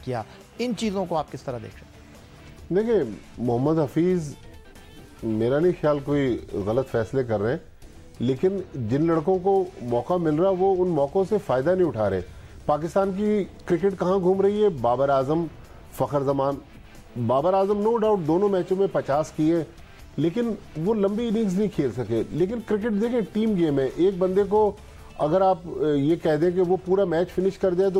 किया इन चीज़ों को आप किस तरह देख रहे हैं देखिए मोहम्मद हफीज़ मेरा नहीं ख्याल कोई गलत फैसले कर रहे हैं लेकिन जिन लड़कों को मौका मिल रहा वो उन मौक़ों से फ़ायदा नहीं उठा रहे पाकिस्तान की क्रिकेट कहाँ घूम रही है बाबर आजम फ़खर जमान बाबर आजम नो डाउट दोनों मैचों में पचास किए लेकिन वो लंबी इनिंग्स नहीं खेल सके लेकिन क्रिकेट देखें टीम गेम है एक बंदे को अगर आप ये कह दें कि वो पूरा मैच फिनिश कर जाए तो